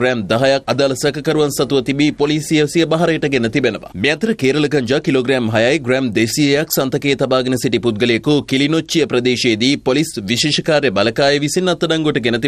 Gram දහයක් අදාළ සැකකරුවන් සතු සතුව තිබී පොලිසිය සිය බහරයට ගෙන තිබෙනවා. මෙතර කේරළ ගංජා කිලෝග්‍රෑම් 6යි ග්‍රෑම් 200ක් සන්තකයේ තබාගෙන සිටි පුද්ගලයෙකු කිලිනොච්චිය ප්‍රදේශයේදී පොලිස් විශේෂ කාර්ය බළකාය විසින් අත්අඩංගුවට ගෙන